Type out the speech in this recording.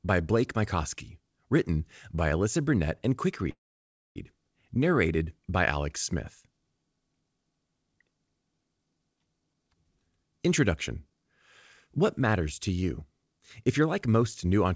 by Blake Mycoskie, written by Alyssa Burnett and Quick Read, narrated by Alex Smith. Introduction What matters to you? If you're like most new